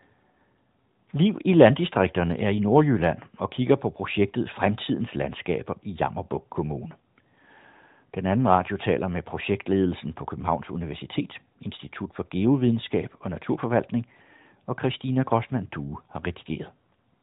Liv i landdistrikterne er i Nordjylland og kigger på projektet Fremtidens Landskaber i Jammerbog Kommune. Den anden radio taler med projektledelsen på Københavns Universitet, Institut for Geovidenskab og Naturforvaltning, og Christina Grossmann Due har redigeret.